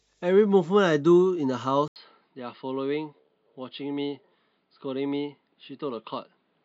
every movement I do in the house they are following watching me scolding me she told the court